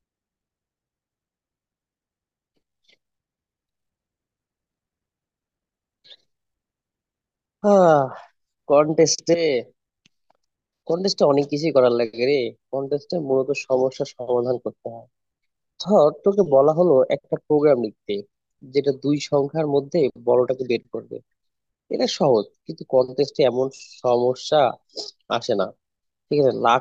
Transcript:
হ্যাঁ কন্টেস্টে কন্টেস্টে অনেক কিছুই করার লাগে রে কন্টেস্টে মূলত সমস্যার সমাধান করতে হয় ধর তোকে বলা হলো একটা প্রোগ্রাম লিখতে যেটা দুই সংখ্যার মধ্যে বড়টাকে বের করবে এটা সহজ কিন্তু কনটেস্টে এমন সমস্যা আসে না ঠিক আছে লাখ